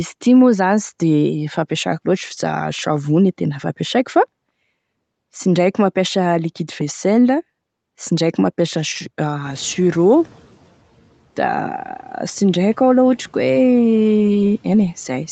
Izy ty moa zany sy de fampiasaiko loatry, fa savony e tena fampiasaiko fa sy indraiky mampiasa liquide vaisselle, sy indraiky mampiasa sureau da sy indraiky iaho laha ohatry koe e eny e zay,